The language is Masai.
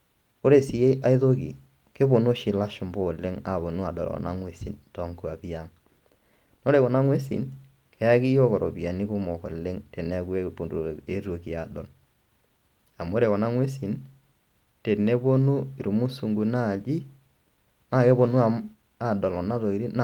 ,ore si aitoki keponu oshu lashumba aponu adol ngwesi tonkwapi aang, ore kuna ngwesi keyaki yiok ropiyani kumok teneaku eetuoki adol amu ore kunangwesi teneponu rmusungu naai na keponu amu adol na